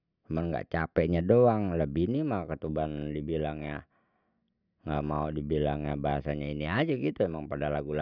emang enggak capeknya doang lebih ini mah ketiban dibilangnya enggak mau dibilangnya bahasanya ini ini aja gitu emang pada lagu